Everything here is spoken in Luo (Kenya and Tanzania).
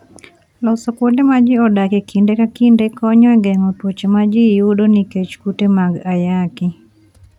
Loso kuonde ma ji odakie kinde ka kinde, konyo e geng'o tuoche ma ji yudo nikech kute mag ayaki.